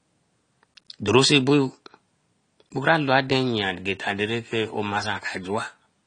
doresoboyo bo ka loo aden loo aden ka jua,